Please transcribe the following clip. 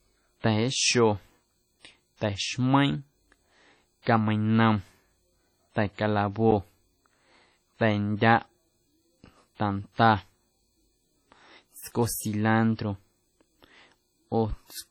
Ta̱a̱xo, ta̱xmeiiⁿ, cameinom, ta̱ calawo, ta̱a̱ndyaꞌ, tanda, tsco cilantro, oo tsco